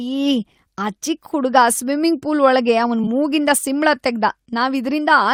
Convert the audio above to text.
ಆ ಚಿಕ್ಕ್ ಹುಡ್ಗ ಸ್ವಿಮ್ಮಿಂಗ್‌ ಪೂಲ್‌ ಒಳ್ಗೆ ಅವ್ನ್‌ ಮೂಗಿಂದ ಸಿಂಬ್ಳ ತೆಗ್ದ. ನಾವ್ ಇದ್ರಿಂದ